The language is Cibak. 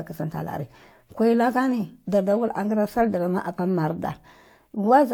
kusun tanari kawai lakani darta wul əngurasəl əpə dərma əpə mər dər